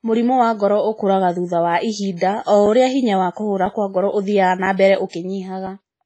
Mũrimũ wa ngoro ũkũraga thutha wa ihinda o ũrĩa hinya wa kũhũra kwa ngoro ũthiaga na mbere ũkĩnyihaga.